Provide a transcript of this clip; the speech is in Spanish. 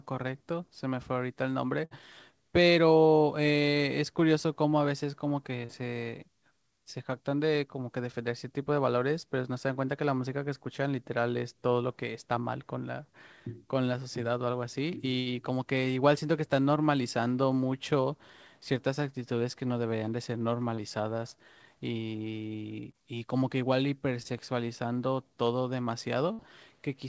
correcto, se me fue ahorita el nombre, Pero eh, es curioso cómo a veces como que se, se jactan de como que defender ese tipo de valores, pero no se dan cuenta que la música que escuchan literal es todo lo que está mal con la, con la sociedad o algo así. Y como que igual siento que están normalizando mucho ciertas actitudes que no deberían de ser normalizadas y, y como que igual hipersexualizando todo demasiado, que